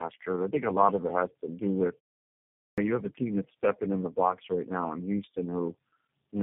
Astros. I think a lot of it has to do with you have a team that's stepping in the box right now in Houston who you